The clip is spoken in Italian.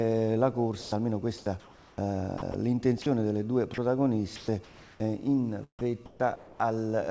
eh, la corsa, almeno questa eh, l'intenzione delle due protagoniste, eh, in vetta al